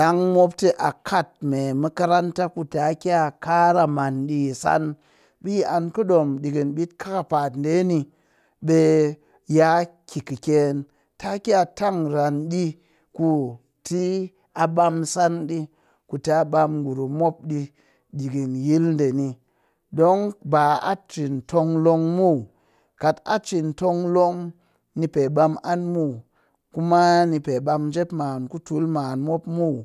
ɗang mop ti a kat me makaranta kutɨ ki a kara man ɗi san ɓe yi an kɨ ɗom ɗikɨn ɓit kakpa'at ɗe ni ɓe ya ki kɨkyen ti ki a tan ran kutɨ ɓam san ɗi kuta ɓam ngurum mop ɗikɨn yil ɗe ni don ba a cin tong long muw kat a cin tong long ni ɓam an muw, kuma ni pe ɓam njep maan ku tul maan mop muw